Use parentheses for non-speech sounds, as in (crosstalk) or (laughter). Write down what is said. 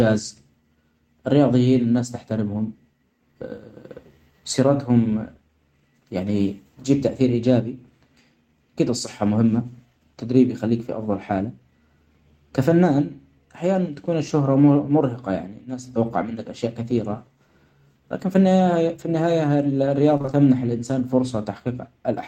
إنجاز. الرياضيين الناس تحترمهم (hesitation) سيرتهم يعني تجيب تأثير إيجابي أكيد الصحة مهمة ، التدريب يخليك في أفظل حالة ، كفنان أحيانا تكون الشهرة مر-مرهقة يعني الناس تتوقع منك أشياء كثيرة ،لكن في النهاية -في النهاية الرياضه تمنح ال-الإنسان فرصه لتحقيق